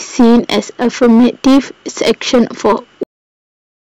seen as affirmatives action for